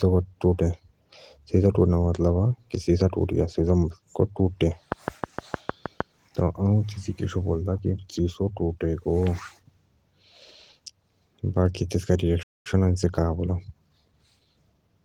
तब देखें से का बोलअ।